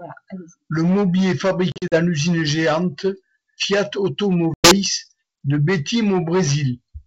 Le Mobi est fabriqué dans l'usine géante Fiat Automoveïs de Bétim au Brésil.